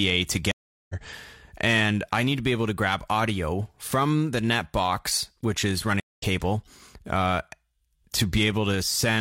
PA together. And I need to be able to grab audio from the net box, which is running cable, uh, to be able to send